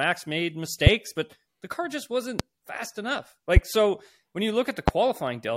Max made mistakes, but the car just wasn't fast enough. Like so, when you look at the qualifying